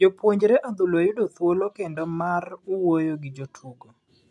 Jopuonje adhula yudo thuolo kendo mar wuoyo gi jotugo .